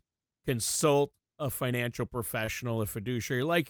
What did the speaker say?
consult a financial professional, a fiduciary like